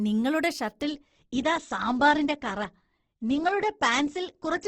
നിങ്ങളുടെ ഷർട്ടിൽ ഇതാ സാമ്പാറിന്‍റെ കറ, നിങ്ങളുടെ പാന്‍റ് സിൽ കുറച്ച്